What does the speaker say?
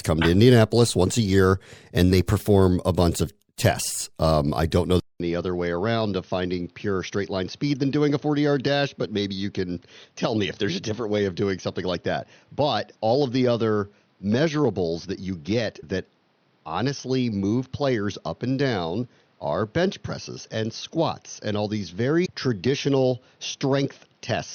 come to Indianapolis once a year and they perform a bunch of tests. Um, I don't know there's any other way around of finding pure straight line speed than doing a 40 yard dash, but maybe you can tell me if there's a different way of doing something like that. But all of the other measurables that you get that honestly move players up and down are bench presses and squats and all these very traditional strength